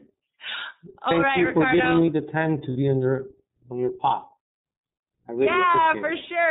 Thank you for Ricardo. giving me the time to be on your on your pod. I really yeah, appreciate it. Yeah, for